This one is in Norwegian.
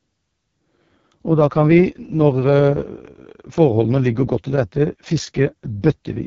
Og da kan vi, når forholdene ligger godt til rette, fiske bøttevis.